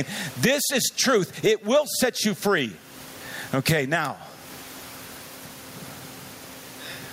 This is truth. It will set you free. Okay, now.